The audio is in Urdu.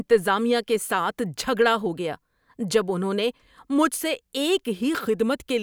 انتظامیہ کے ساتھ جھگڑا ہو گیا جب انہوں نے مجھ سے ایک ہی خدمت کے